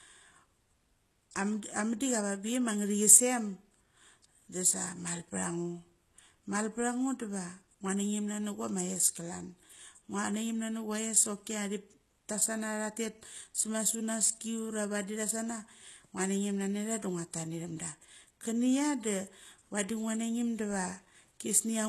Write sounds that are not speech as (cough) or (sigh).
(hesitation) amandi, amandik avangbik ama ngethsisem da sa sa mal patha ngo diva ngua nangim nani guam athoes klan (unintelligible) ngua nangim nani guama athoes. Choki chia tha sana tha tet semachika sunaski ura vadi tha sana ngua rangim nani atha da ngu that nge chemda cheniah de vadi ngua nangim de va chesniaj